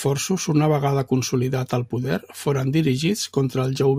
esforços una vegada consolidat al poder foren dirigits contra el jou